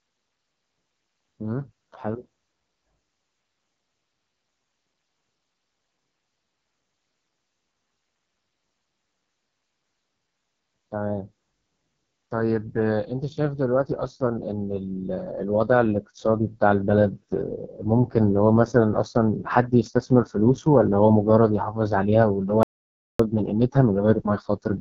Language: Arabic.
امم حلو تمام طيب آه، انت شايف دلوقتي اصلا ان ال- الوضع الاقتصادي بتاع البلد آه، ممكن ان هو مثلا اصلا حد يستثمر فلوسه ولا هو مجرد يحافظ عليها وان هو يزود من قيمتها من غير ما يخاطر